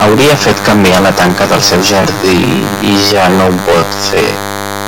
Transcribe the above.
Hauria fet canviar la tanca del seu jardí i ja no ho pot fer,